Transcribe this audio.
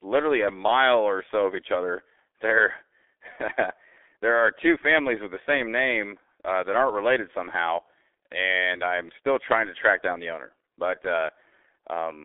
literally a mile or so of each other, there there are two families with the same name uh, that aren't related somehow, and I'm still trying to track down the owner. But uh, um,